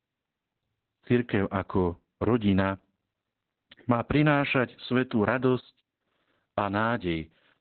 Církev ako rodina má prinášať svetu radosť a nádej.